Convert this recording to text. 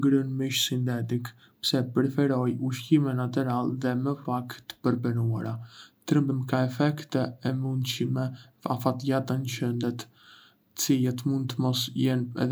ngrënë mish sintetik, pse preferoj ushqime natyrale dhe më pak të përpunuara. Trëmbem ka efektet e mundshme afatgjata në shëndet, të cilat mund të mos jenë